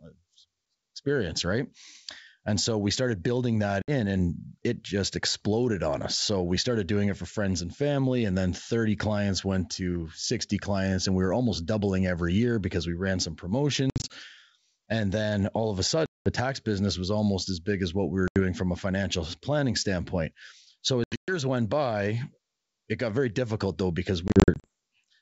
uh, experience, right? And so we started building that in and it just exploded on us. So we started doing it for friends and family. And then 30 clients went to 60 clients and we were almost doubling every year because we ran some promotions. And then all of a sudden, tax business was almost as big as what we were doing from a financial planning standpoint. So as the years went by, it got very difficult though, because we were